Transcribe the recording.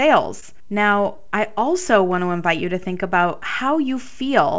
sales. Now, I also want to invite you to think about how you feel